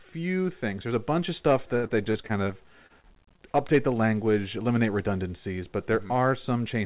few things. There's a bunch of stuff that they just kind of update the language, eliminate redundancies, but there mm-hmm. are some